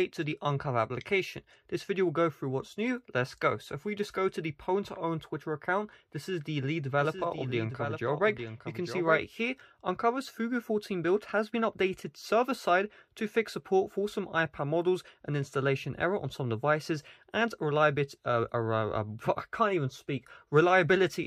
to the unc0ver application. This video will go through what's new, let's go. So if we just go to the Pwn20wnd Twitter account, this is the lead developer of the unc0ver jailbreak. You can see right here, unc0ver's Fugu 14 build has been updated server-side to fix support for some iPad models, an installation error on some devices, and reliability, uh, I can't even speak, reliability